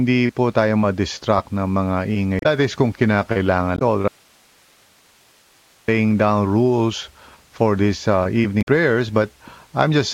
hindi po tayo ma-distract ng mga ingay That is kung kinakailangan all right. laying down rules for this uh, evening prayers but I'm just